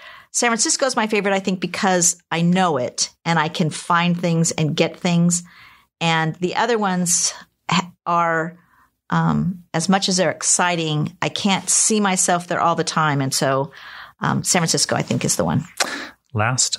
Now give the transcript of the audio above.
San Francisco is my favorite, I think, because I know it and I can find things and get things. And the other ones are, um, as much as they're exciting, I can't see myself there all the time. And so um, San Francisco, I think, is the one. Last